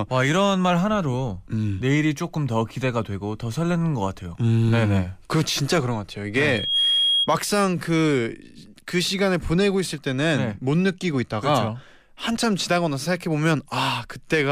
와 이런 말 하나로 음. 내일이 조금 더 기대가 되고 더 설레는 것 같아요. 음. 네네. 그 진짜 그런 것 같아요. 이게 네. 막상 그그 그 시간을 보내고 있을 때는 네. 못 느끼고 있다가 그렇 한참 지나고 나서 생각해 보면 아 그때가